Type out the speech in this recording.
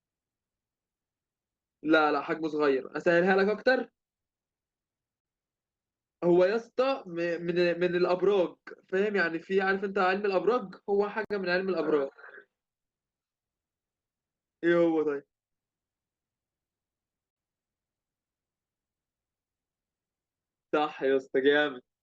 لا لا حجمه صغير اسهلها لك اكتر هو يا اسطى م- من من الابراج فاهم يعني في عارف انت علم الابراج هو حاجه من علم الابراج ايه هو طيب صح يا اسطى جامد